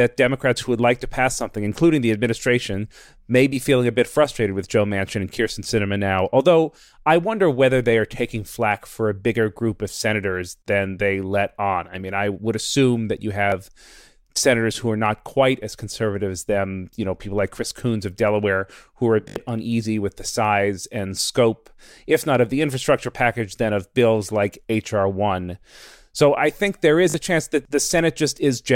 that Democrats who would like to pass something, including the administration, may be feeling a bit frustrated with Joe Manchin and Kyrsten Sinema now. Although I wonder whether they are taking flack for a bigger group of senators than they let on. I mean, I would assume that you have senators who are not quite as conservative as them, you know, people like Chris Coons of Delaware, who are a bit uneasy with the size and scope, if not of the infrastructure package, then of bills like H.R. 1. So I think there is a chance that the Senate just is